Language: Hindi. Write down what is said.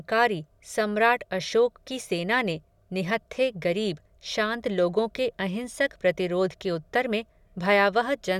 सम्राट् अशोक की सेना ने, निहत्थे गरीब, शांत लोगों के अहिंसक प्रतिरोध के उत्तर में, भयावह